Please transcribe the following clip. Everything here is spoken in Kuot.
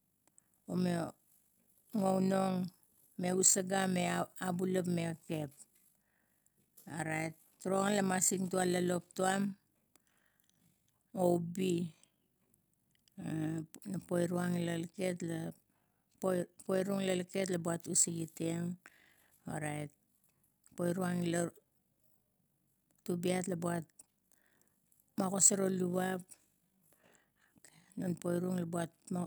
Ume gaunong, me usaga me abulap me kekep. Orait, turu gan la masintula lop tuam o ubi, poiruang la laket la poi, poirung le laket la ime usigit ang, orait poirung la rubias la magosarong luvuap, non poinung la ime